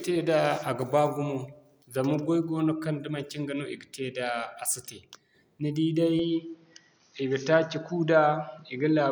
te da a ga baa gumo. Zama goy goono kaŋ da manci ɲga no i na te da a si te. Ni di day i ga taaci kuu da, i ga laabu